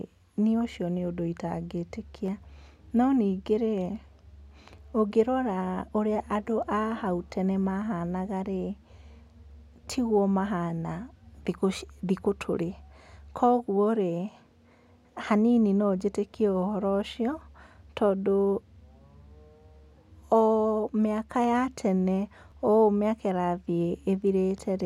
nĩ ucio nĩ undũ itangĩtĩkia.No ningĨ rĩ ũngĩrora ũria andũ ahau tene mahanaga rĩ ,tigwo mahana thikũ tũrĩ. Kogwo rĩ hanini no njĩtĩkie ũhoro ũcio tondũ o mĩaka ya tene ,o ũũ miaka irathiĩ ĩthirĩte